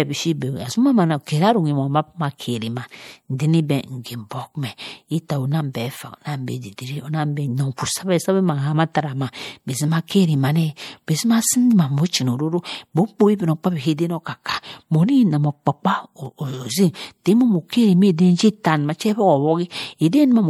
beh bi shi azi aman ake ohayo kwa aru ri mong kah ama kerimah nddini beh njibok meh itta onang bhe efa onang maneh ibe ko zina man ochinororo, bong kpowi igmokpabi hadem okar ka moni nnam okpa kpa or orohuzim enemeh kan kedem